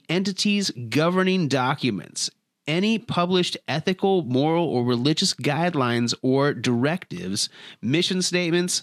entity's governing documents, any published ethical, moral, or religious guidelines or directives, mission statements,